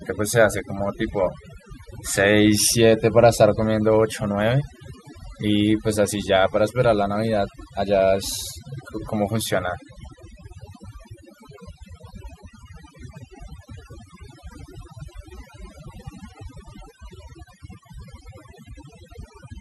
pues se hace como tipo 6 7 para estar comiendo 8 9 y pues así ya para esperar la Navidad, allá es eh, co- cómo funciona.